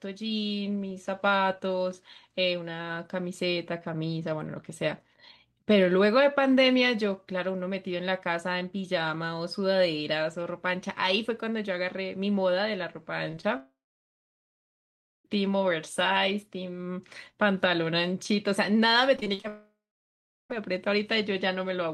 jean, mis zapatos, eh, una camiseta, camisa, bueno, lo que sea. Pero luego de pandemia, yo, claro, uno metido en la casa en pijama o sudaderas o ropa ancha, ahí fue cuando yo agarré mi moda de la ropa ancha, team oversize, team pantalón anchito, o sea, nada me tiene que me aprieta ahorita y yo ya no me lo